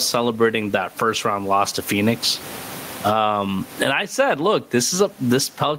celebrating that first round loss to Phoenix. Um, and I said, look, this is a this Pelicans